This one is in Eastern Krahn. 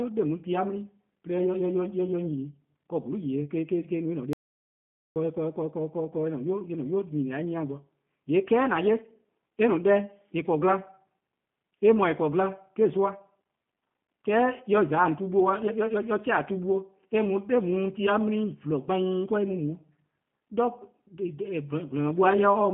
'yi 'de ti+-a 'mla+ 'i 'de eh 'nyi or nyene. :ka :bholu'-:ylee: ka eh no eh-: 'do eh-: 'yu-a nyene 'nyi-eh bo. :yee' 'kehbeh' :an 'ye-a eh no deh :eh :korn-gla, eh :mor :eh :korn-a gla eh-: zlor, 'kehkbe' :mor eh kpan tu-buo' eh mu 'de na 'o tu-a 'mla+ 'i :vla gbani' 'de eh mu mu-' 'de :dha. :gwlor-nyor-duo'-a 'jeh or se-a